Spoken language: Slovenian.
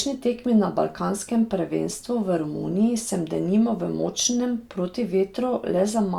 tekmi na balkanskem prvenstvu v Romuniji sem denimo v močnem protivetru le za